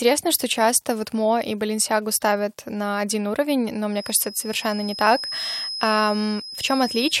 Интересно, что часто вот Мо и Баленсиагу ставят на один уровень, но мне кажется, это совершенно не так. В чем отличие?